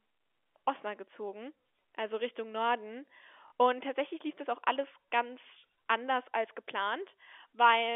Osnabrück gezogen, also Richtung Norden. Und tatsächlich lief das auch alles ganz anders als geplant, weil